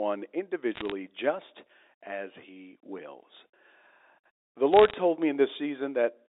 one individually just as He wills. The Lord told me in this season that